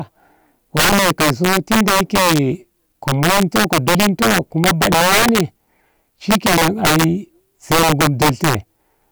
a wane kaiso tunda yake ko moyi toh ko dolin toh kuma baɓ mi wane shikenan ai sai mu go mu dol te